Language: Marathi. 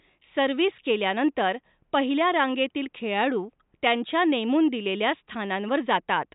सर्विस केल्यानंतर, पहिल्या रांगेतील खेळाडू त्यांच्या नेमून दिलेल्या स्थानांवर जातात.